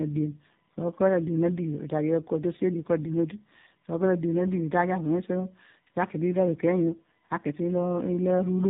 adian an laooy leouy de adian na dighi aghi cako, odi oseeridio. Kun dian odi naooy klou ow adian na dighi, odi aghi, ava mees, olo, odi ta ika tirlabekeeny, aki ki ilo arn